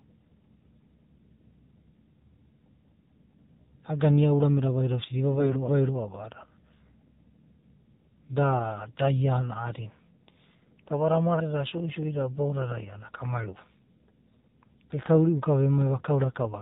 iagana ia urame da vaida osidi ivavaida roa’va a’anana, da iana a. adina. gava da mere idada suisui dada boudadai vivavai a’anana kau mai rua vekauri kao veniai, vakaura kao